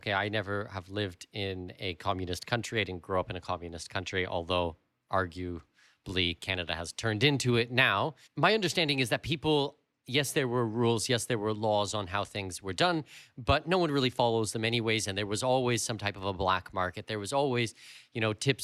okay, I never have lived in a communist country. I didn't grow up in a communist country, although arguably Canada has turned into it now. My understanding is that people yes, there were rules, yes, there were laws on how things were done, but no one really follows them anyways. And there was always some type of a black market. There was always, you know, tips